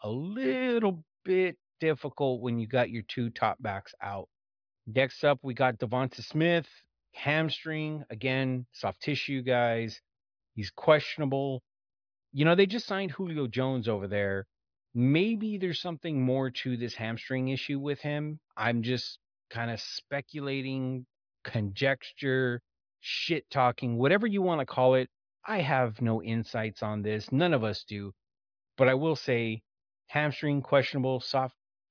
little bit difficult when you got your two top backs out. Next up, we got Devonta Smith hamstring, again, soft tissue guys. He's questionable. You know, they just signed Julio Jones over there. Maybe there's something more to this hamstring issue with him. I'm just kind of speculating, conjecture, shit talking, whatever you want to call it. I have no insights on this. None of us do. But I will say hamstring questionable, soft